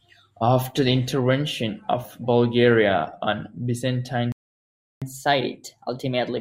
After the intervention of Bulgaria on Byzantine side it ultimately